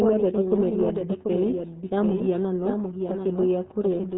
Pwani Kenya nĩ mendete kũmeria ndibei ya mũhihano ta kĩndũ